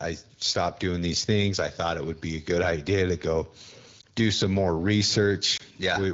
I stopped doing these things. I thought it would be a good idea to go do some more research. Yeah. We,